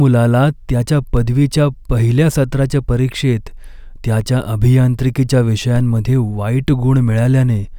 मुलाला त्याच्या पदवीच्या पहिल्या सत्राच्या परीक्षेत त्याच्या अभियांत्रिकीच्या विषयांमध्ये वाईट गुण मिळाल्याने